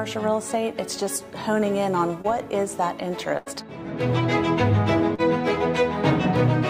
commercial real estate. It's just honing in on what is that interest.